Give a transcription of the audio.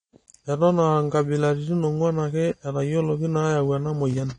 eton aa inkabilaritin ong'uan ake etayioloki nayaau ena moyian